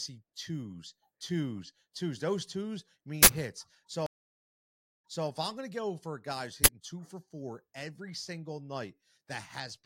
see twos, twos, twos. Those twos mean hits. So if I'm going to go for a guy who's hitting two for four every single night that has